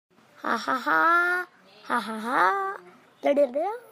The ramp led up to the wide